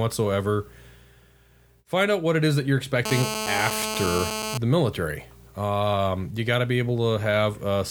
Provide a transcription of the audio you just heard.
whatsoever, find out what it is that you're expecting after the military. Um, you got to be able to have a